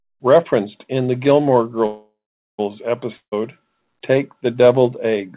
Referenced in the Gilmore Girls episode, "Take the Deviled Eggs..."